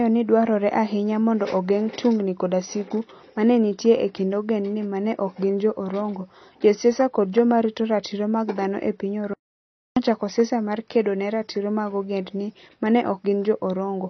ni dwarore ahinya mondo ogeng ' tungni koda sigu ma ne nitie e kind ogendni ma ne ok gin Jo - Orongo, josiasa kod joma rito ratiro mag dhano e piny Orongo nochako siasa mar kedo ne ratiro mag ogendni ma ne ok gin Jo - Orongo,